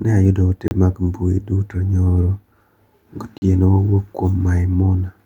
Ne ayudo ote mag mbui duto nyoror gotieno mowuok kuom Maimuna.